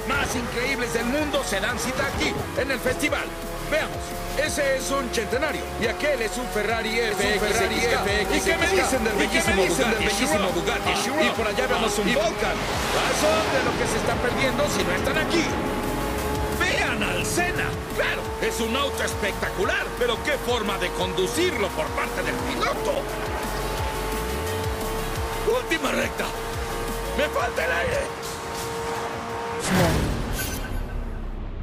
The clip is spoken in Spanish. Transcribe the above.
más increíbles del mundo se dan cita aquí, en el festival. Veamos, ese es un centenario y aquel es un Ferrari FXXK. ¿Y qué me dicen del bellísimo Bugatti Chiron? Ah, y por allá vemos un Vulcan. Razón de lo que se está perdiendo si no están aquí. ¡Vean al Sena ¡Claro! Es un auto espectacular, pero qué forma de conducirlo por parte del piloto. l'ultima retta! Mi fate l'aire! Small.